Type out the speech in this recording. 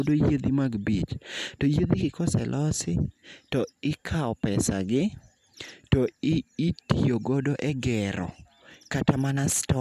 godo kata yedhe mag. To yedh gi koselosi, to ikao pesa gi to itiyogodo e gero kata mana stonde